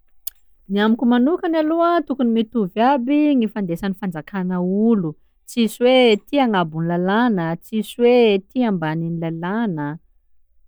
Ny amiko manokany aloha tokony mitovy aby gny fandraisan'ny fanjakagna olo, tsisy hoe ty agnabon'ny lalàna, tsisy hoe ty ambanin'ny lalàna.